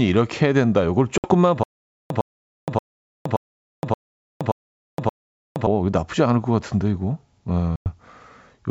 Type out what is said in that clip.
이렇게 해야 된다. 이걸 조금만 오, 어, 나쁘지 않을 것 같은데 이거. 어,